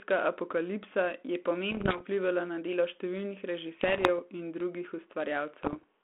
apokalipsa je pomembno vplivala na delo številnih režiserjev in drugih ustvarjalcev.